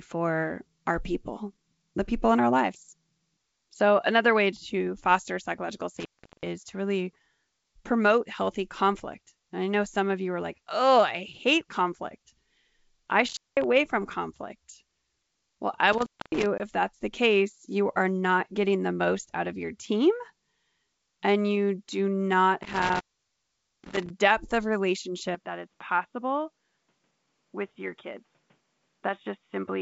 for our people the people in our lives. So, another way to foster psychological is to really promote healthy conflict. And I know some of you are like, oh, I hate conflict. I away from conflict. Well, I you if that's the case, you are not getting the most out of your team and you do not depth of relationship that is possible with your kids. That's just simply